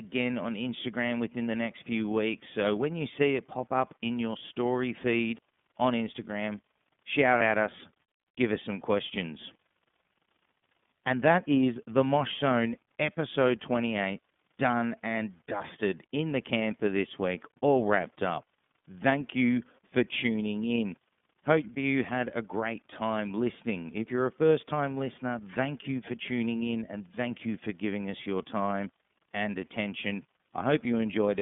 again on Instagram within the next few weeks. So when you see it pop up in your story feed on Instagram, shout at us, give us some questions. And that is the Mosh Zone episode 28, done and dusted in the can for this week, all wrapped up. Thank you for tuning in. Hope you had a great time listening. If you're a first time listener, thank you for tuning in and thank you for giving us your time and attention. I hope you enjoyed